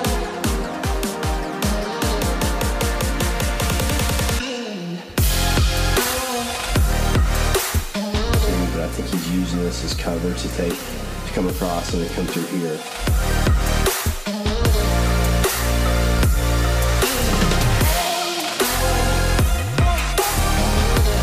using this as cover to take to come across and it come through here.